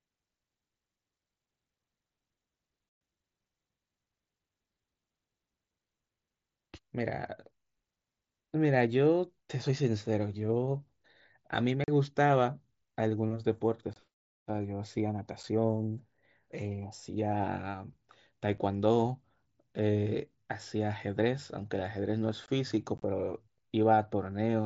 Mira, mira, yo te soy sincero, yo A mí me gustaba algunos deportes. O sea, yo hacía natación, eh, hacía taekwondo, eh, hacía ajedrez, aunque el ajedrez no es físico, pero iba a torneos